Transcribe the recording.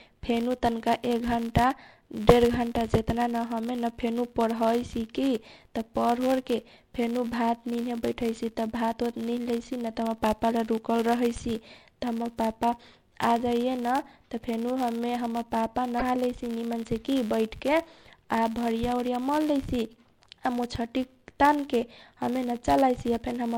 फेनु तनका एक घन्टा डेढ घन्टा जेतना न हमे न फेनु पढैसी की। तब पढ ओढ के फेनु भात निने बैढैसी भात ओत निन लैसी न त हमर पापा ला रुकल रहैसी। त हमर पापा आ जैए न त फेनु हमे हमर पापा न खा लैसी निमन से की बैठ के आ भरिया ओरीया मल लैसी। आ मोछटी तानके हमे न चल आइसी आ फेन हम